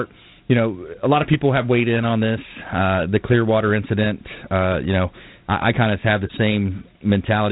you know, a lot of people have weighed in on this, uh, the Clearwater incident. Uh, you know, I, I kind of have the same mentality